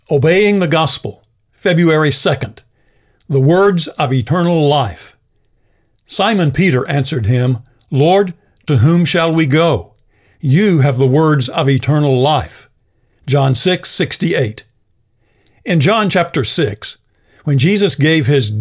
Obeying the Gospel, February 2nd. The words of eternal life. Simon Peter answered him, Lord, to whom shall we go? You have the words of eternal life. John 6, 68. In John chapter 6, when Jesus gave his